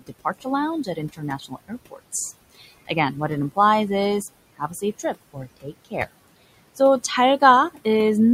departure lounge at international airports. Again, what it implies is have a safe trip, or take care. So 잘가 is